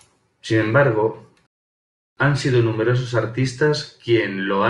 Sin embargo, han sido numerosos artistas quien lo